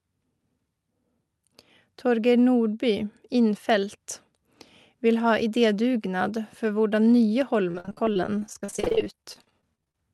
Torgeir Nordby, innfelt, vil ha idédugnad for hvordan nye Holmenkollen skal se ut.